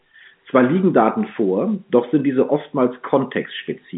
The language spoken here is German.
Zwar liegen Daten vor, doch sind diese oftmals kontextspezifisch,